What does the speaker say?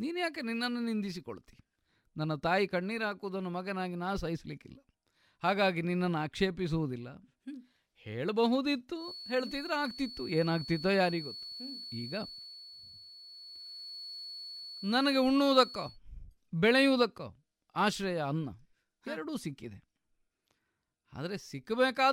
ನೀನು ಯಾಕೆ ನಿನ್ನನ್ನು ನಿಂದಿಸಿಕೊಳ್ತಿ ನನ್ನ ತಾಯಿ ಕಣ್ಣೀರು ಹಾಕುವುದನ್ನು ಮಗನಾಗಿ ನಾ ಸಹಿಸಲಿಕ್ಕಿಲ್ಲ ಹಾಗಾಗಿ ನಿನ್ನನ್ನು ಆಕ್ಷೇಪಿಸುವುದಿಲ್ಲ ಹೇಳಬಹುದಿತ್ತು ಹೇಳ್ತಿದ್ರೆ ಆಗ್ತಿತ್ತು ಏನಾಗ್ತಿತ್ತೋ ಯಾರಿಗೊತ್ತು ಈಗ ನನಗೆ ಉಣ್ಣುವುದಕ್ಕ ಬೆಳೆಯುವುದಕ್ಕ ಆಶ್ರಯ ಅನ್ನ ಎರಡೂ ಸಿಕ್ಕಿದೆ ಆದರೆ ಸಿಕ್ಕಬೇಕಾದಲ್ಲಿ